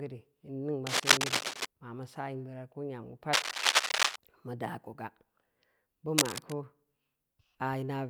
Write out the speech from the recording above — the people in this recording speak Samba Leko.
geure, in ningn ma singeu re, ma’mu sa’ in bira ku nyam gu pad, mu daa koga, bu ma’ku aa ina